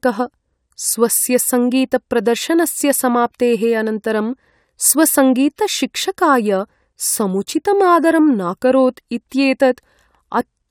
स्वस्य सङ्गीतप्रदर्शनस्य समाप्तेः अनन्तरं स्वसङ्गीतशिक्षकाय समुचितं आदरं नाकरोत् इत्येतत्